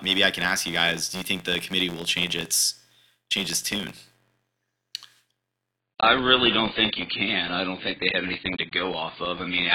Maybe I can ask you guys: Do you think the committee will change its change its tune? I really don't think you can. I don't think they have anything to go off of. I mean,